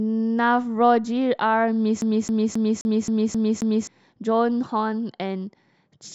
Navroji R Mistri Joan Hon and